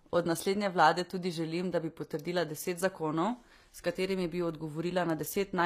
Od naslednje vlade tudi želim, da bi potrdila deset zakonov, s katerimi bi odgovorila na deset